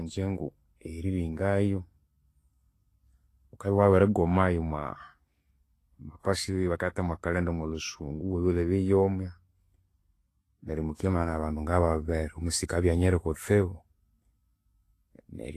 okwanjingu eriringayu, ghukabya wabirigomayu omwa omwapasi, baketamu Calenda omwalhusungu. Wabirilhabya yomo, neryo mukimana bandu ngababiri ghunasi yikabya nyiri kutsibu. Neryo